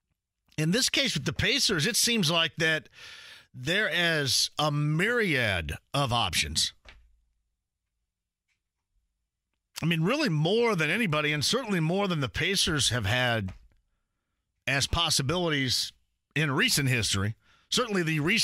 In this case with the Pacers, it seems like that there is a myriad of options. I mean, really more than anybody, and certainly more than the Pacers have had as possibilities in recent history. Certainly the recent